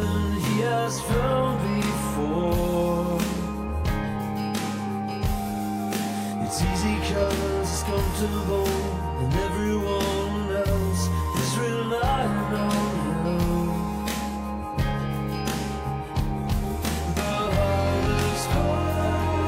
nothing he has felt before It's easy cause it's comfortable and everyone